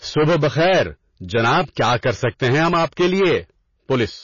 صبح بخیر۔ جناب کیا کر سکتے ہیں ہم آپ کے لیے؟ (پولیس)